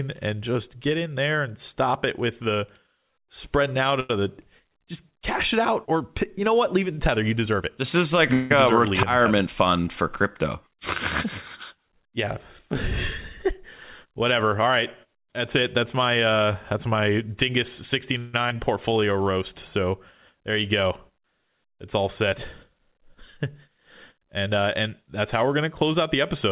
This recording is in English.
and just get in there and stop it with the spreading out of the. Just cash it out, or you know what? Leave it in tether. You deserve it. This is like you a retirement fund for crypto. yeah. Whatever. All right that's it. That's my uh, that's my Dingus sixty nine portfolio roast. So there you go. It's all set. and uh, and that's how we're gonna close out the episode.